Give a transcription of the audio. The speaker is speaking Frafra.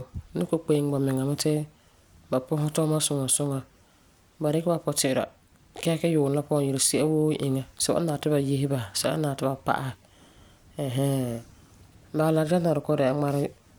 ni kpeŋɛ bamiŋa mɛ ti ba pɔsɛ ba tuuma suŋa suŋa. Ba dikɛ ba puti'ira kɛkɛ yuunɛ la puan yelesi'a woo n iŋɛ, sɛla n nari ti ba yese basɛ la sɛla n nari ti ba pa'asɛ ɛɛn hɛɛn. Bala la January kɔ'ɔm dɛna la ŋmaresɛka